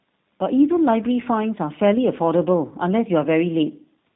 but even library fines are fairly affordable unless you are very late